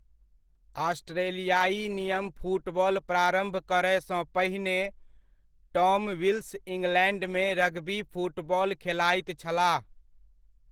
ऑस्ट्रेलियाई नियम फुटबॉल प्रारम्भ करयसँ पहिने टॉम विल्स इंग्लैण्डमे रग्बी फुटबॉल खेलाइत छलाह।